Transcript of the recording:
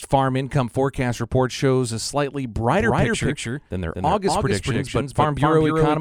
farm income forecast report shows a slightly brighter picture than their August predictions, but Farm Bureau economist